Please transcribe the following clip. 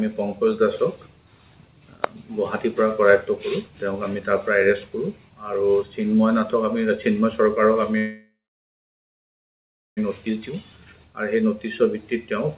আমি পংকজ দাসক গুৱাহাটীৰ পৰা কৰায়ত্ব কৰোঁ তেওঁক আমি তাৰ পৰা এৰেষ্ট কৰোঁ আৰু চিন্ময় নাথক আমি চিন্ময় চৰকাৰক আমি নটিছ দিওঁ আৰু সেই নটিছৰ ভিত্তিত তেওঁ